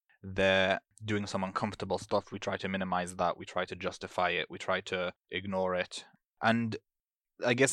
they're doing some uncomfortable stuff, we try to minimize that, we try to justify it, we try to ignore it. And I guess